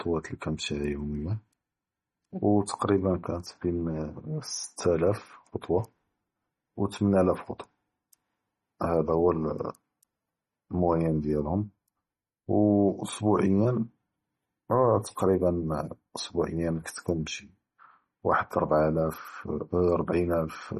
ליקאן נמשי עליהם יום יומא, ו תכריבא כאן בין סתה אלף ח’טוה ותמנאלף ח’טוה, האד הואלמוויאן דיאלهم, ו אסבועיה אה תכריבא אסבועיה כנט נמשי וחד אלארבעה אלף אה ארבעין אלף.